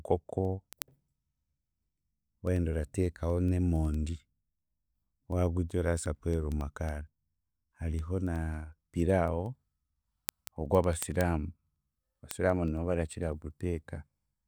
nkoko, waayenda orateekaho n'emondi, waagurya orabaasa kweruma akaara. Hariho na pirawo ogw'Abasiraamu, Abasiraamu nibo barakira kuguteeka,